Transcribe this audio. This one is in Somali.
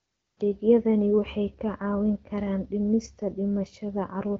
Adeegyadani waxay kaa caawin karaan dhimista dhimashada